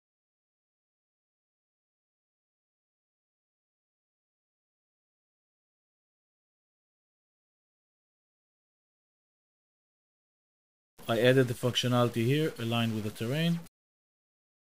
I added the functionality here, aligned with the terrain.